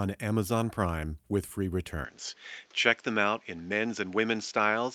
on Amazon Prime with free returns. Check them out in men's and women's styles in